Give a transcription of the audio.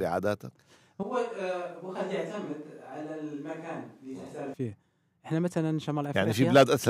لعاداتك هو آه، أبو خالد يعتمد على المكان اللي تحترف فيه احنا مثلا شمال افريقيا يعني في بلاد اسهل